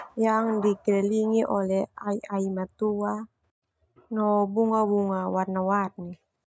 yang dikelilingi oleh no ai-ai matua no bunga- bunga warna warni.